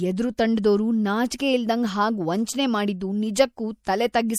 ಎದುರು ತಂಡದೋರು ನಾಚ್ಕೆ ಇಲ್ದಂಗ್‌ ಹಾಗ್ ವಂಚ್ನೆ ಮಾಡಿದ್ದು ನಿಜಕ್ಕೂ